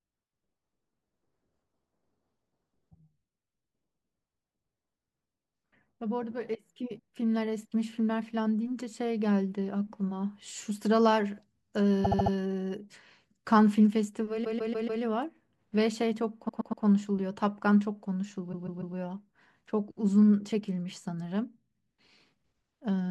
Ya bu arada böyle eski filmler, eskimiş filmler falan deyince şey geldi aklıma. Şu sıralar e, Cannes Film Festivali var ve şey çok konuşuluyor. Top Gun çok konuşuluyor. Çok uzun çekilmiş sanırım. E,